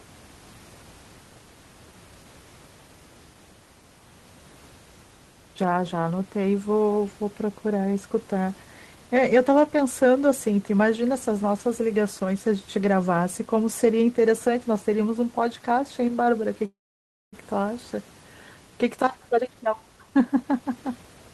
já, já anotei, vou, vou procurar escutar. É, eu estava pensando assim, tu imagina se as nossas ligações, se a gente gravasse, como seria interessante, nós teríamos um podcast, hein, Bárbara? O que que tu acha? O que que tu acha da gente? Não.